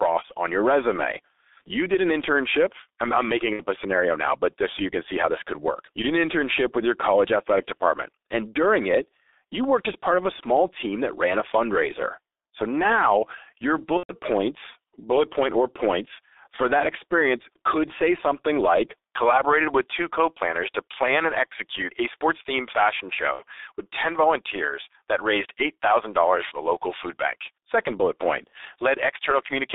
across on your resume? You did an internship. I'm, I'm making up a scenario now, but just so you can see how this could work. You did an internship with your college athletic department, and during it, you worked as part of a small team that ran a fundraiser. So now your bullet points, bullet point or points for that experience could say something like collaborated with two co planners to plan and execute a sports themed fashion show with 10 volunteers that raised $8,000 for the local food bank. Second bullet point led external communication